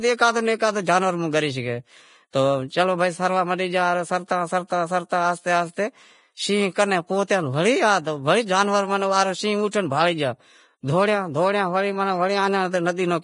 ہیک ناں ہیک آدہو جانور تاں ہوں گریش۔ چلو بھائی سرواں مٹی گیا سرتاں سرتاں آہستے آہستے شینہں کنے پہچیا ورے آوے شینہں اوٹھیو جانور بھاگے گیا دہوڑیا دہوڑیا وڑے ماناں ندی رو